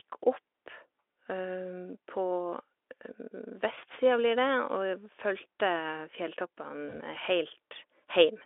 gikk opp på vestsida, blir det, og ev fulgte fjelltoppene heilt heim.